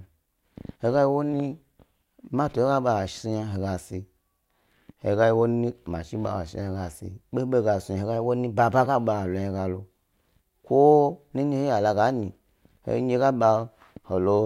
he ga yi ewo nini mato ga ba he sni wori be yna he ga sni, he ga yi ewoyi nini mashi ndye ba he sni wori bi gna he ga sni, hega yi ewo nini bobo, baba nɗye ba he, helo yna he galo ko nini nɗye ga ɓa he, he lo